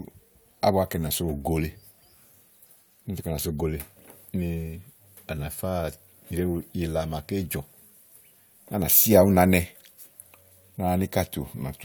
ábua kɛ̀nìà so ògo lèe batu kɛ̀nìà so ògo lèe úni à nà fé nyrèéwu ila màa ké jɔ̀. úni à nà sìà ú nàá nɛ úni à nàá ni íkatù, úni á nà tú